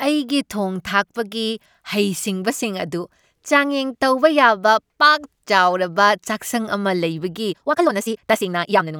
ꯑꯩꯒꯤ ꯊꯣꯡ ꯊꯥꯛꯄꯒꯤ ꯍꯩꯁꯤꯡꯕꯁꯤꯡ ꯑꯗꯨ ꯆꯥꯡꯌꯦꯡ ꯇꯧꯕ ꯌꯥꯕ ꯄꯥꯛ ꯆꯥꯎꯔꯕ ꯆꯥꯛꯁꯪ ꯑꯃ ꯂꯩꯕꯒꯤ ꯋꯥꯈꯜꯂꯣꯟ ꯑꯁꯤ ꯇꯁꯦꯡꯅ ꯌꯥꯝꯅ ꯅꯨꯡꯉꯥꯏ꯫